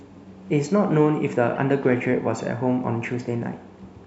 it's not known if the undergraduate was at home on Tuesday night